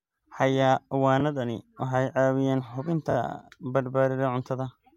Xayawaanadani waxay caawiyaan hubinta badbaadada cuntada.